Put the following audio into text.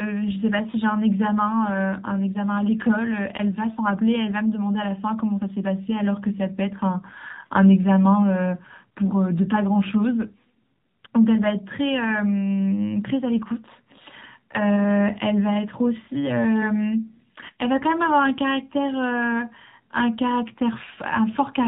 euh, je sais pas si j'ai un examen, euh, un examen à l'école, euh, elle va s'en rappeler, elle va me demander à la fin comment ça s'est passé alors que ça peut être un, un examen euh, pour euh, de pas grand-chose. Donc elle va être très, euh, très à l'écoute. Euh, elle va être aussi, euh, elle va quand même avoir un caractère, euh, un caractère, f- un fort